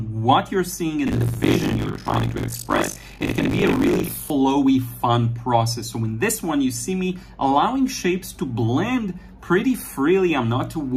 on what you're seeing and the vision you're trying to express, it can be a really flowy, fun process. So in this one, you see me allowing shapes to blend pretty freely. I'm not too